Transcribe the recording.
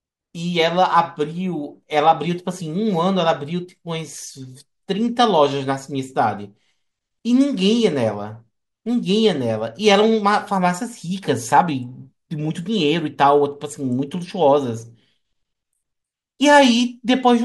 E ela abriu, ela abriu, tipo assim, em um ano ela abriu tipo umas 30 lojas na minha cidade. E ninguém ia nela. Ninguém ia nela. E eram uma- farmácias ricas, sabe? De muito dinheiro e tal, tipo assim, muito luxuosas. E aí, depois de